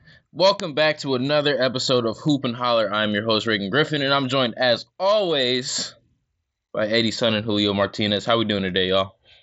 Welcome back to another episode of Hoop and Holler. I'm your host Reagan Griffin, and I'm joined as always by Eddie Sun and Julio Martinez. How we doing today, y'all?